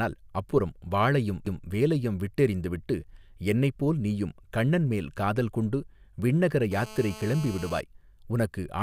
அப்புறம் வாளையும் வேலையும் விட்டெறிந்து விட்டு என்னைப் போல் நீயும் கண்ணன் மேல் காதல் கொண்டு விண்ணகர யாத்திரை கிளம்பி விடுவாய் உனக்கு